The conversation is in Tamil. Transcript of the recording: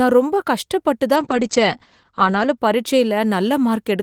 நான் ரொம்ப கஷ்டப்பட்டு தான் படிச்சேன், ஆனாலும் பரிட்சைல நல்ல மார்க்